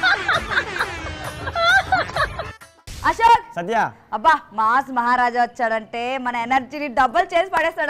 అశోక్ సత్య అబ్బా మాస్ మహారాజా వచ్చాడంటే మన ఎనర్జీని డబుల్ చేసి పడేస్తాడు